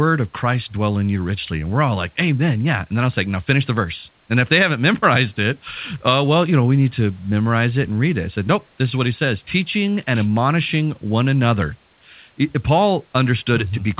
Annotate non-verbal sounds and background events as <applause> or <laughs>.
word of Christ dwell in you richly. And we're all like, amen. Yeah. And then I was like, now finish the verse. And if they haven't <laughs> memorized it, uh, well, you know, we need to memorize it and read it. I said, nope, this is what he says teaching and admonishing one another. Uh, Paul understood it to mm-hmm. be